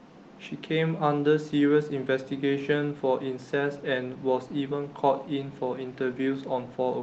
she came under serious investigation for incest and was even called in for interviews on four